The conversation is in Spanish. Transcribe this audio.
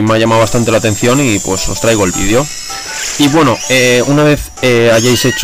me ha llamado bastante la atención y pues os traigo el vídeo. Y bueno, eh, una vez eh, hayáis hecho